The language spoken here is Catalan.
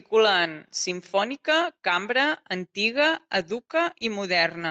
s'articula en: simfònica, cambra, antiga, educa i moderna.